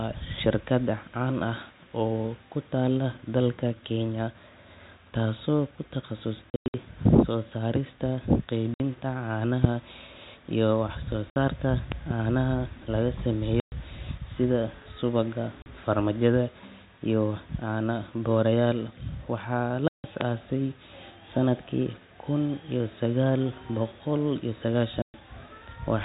shirkad caan ah oo ku taalla dalka Kenya, taasoo ku takhasustay soo saarista iyo qeybinta caanaha iyo wax soo saarka caanaha laga sameeyo sida subagga, farmaajada iyo caano booreyaal. Waxaa la aasaasay sanadkii kun iyo sagaal boqol iyo sagaashan,